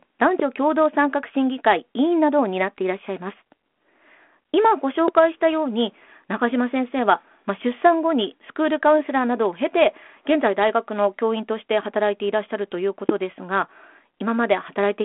男女共同参画審議会委員などを担っていらっしゃいます。今ご紹介したように、中島先生は、まあ、出産後にスクールカウンセラーなどを経て、現在大学の教員として働いていらっしゃるということですが、今まで働いて